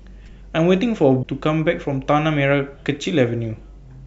I Am waiting For to Come Back from Tanah Merah Kechil Avenue